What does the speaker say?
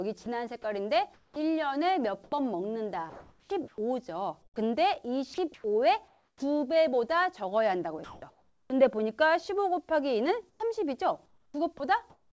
여기 진한 색깔인데 1년에 몇 번 먹는다. 15죠. 근데 이1 5에 두배보다 적어야 한다고 했죠. 근데 보니까 15 곱하기 2는 30이죠? 그것보다